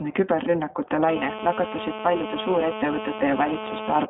küberrünnakute laine, nakatusid paljude suurettevõtete ja valitsuste